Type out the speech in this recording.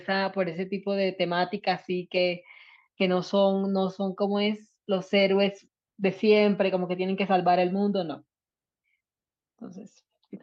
esa, por ese tipo de temática, así que, que no son, no son como es los héroes de siempre, como que tienen que salvar el mundo, no. Entonces,